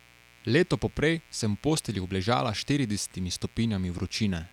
Leto poprej sem v postelji obležala s štiridesetimi stopinjami vročine.